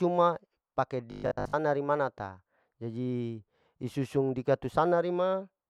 cuma pakata dikata sari dimanata, jaji isusung dikata sanarinuma